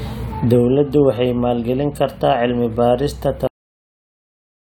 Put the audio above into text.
Dawladdu waxay maalgelin kartaa cilmi-baarista